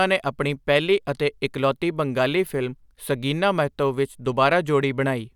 ਨੇ ਆਪਣੀ ਪਹਿਲੀ ਅਤੇ ਇਕਲੌਤੀ ਬੰਗਾਲੀ ਫ਼ਿਲਮ ਸਗੀਨਾ ਮਹਤੋ ਵਿੱਚ ਦੁਬਾਰਾ ਜੋੜੀ ਬਣਾਈ।